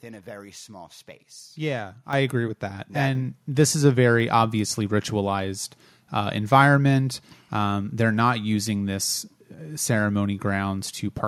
a very small space. Yeah, I agree with that. Yeah. And this is a very obviously ritualized uh, environment. Um, they're not using this uh, ceremony grounds to park